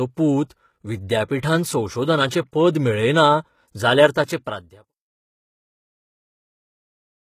पूत विद्यापीठांत संशोधनाचें पद मेळयना जाल्यार ताचे प्राध्यापक ताका निर्देशपत्र दिवचे नात काय दिसता